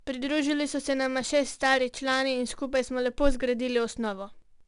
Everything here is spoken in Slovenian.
Pridružili so se nama še stari člani in skupaj smo lepo zgradili osnovo.